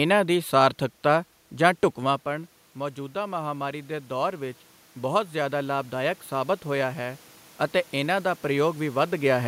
ਇਨ੍ਹਾਂ ਦੀ ਸਾਰਥਕਤਾ ਜਾਂ ਢੁਕਵਾਂਪਣ ਮੌਜੂਦਾ ਮਹਾਂਮਾਰੀ ਦੇ ਦੌਰ ਵਿਚ ਬਹੁਤ ਜ਼ਿਆਦਾ ਲਾਭਦਾਇਕ ਸਾਬਤ ਹੋਇਆ ਹੈ ਅਤੇ ਇਨ੍ਹਾਂ ਦਾ ਪ੍ਰਯੋਗ ਵੀ ਵੱਧ ਗਿਆ